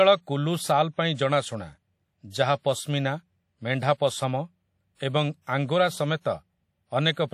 କୁଲୁ ଶାଲ ପାଇଁ ଜଣାଶୁଣା, ଯାହା ପଶ୍ମିନା, ମେଣ୍ଢା ପଶମ ଏବଂ ଆଙ୍ଗୋରା ସମେତ ଅନେକ